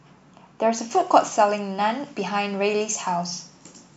there is a food court selling Naan behind Ryley's house